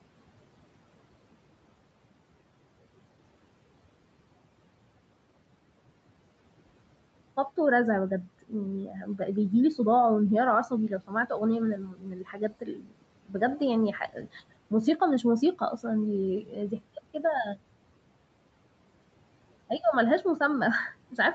خبط ورزع بجد يعني بقى بيجيلي صداع وانهيار عصبي لو سمعت اغنيه من الم... من الحاجات ال... بجد يعني ح... موسيقى مش موسيقى اصلا دي دي حاجات كده ايوه ملهاش مسمى مش عارفه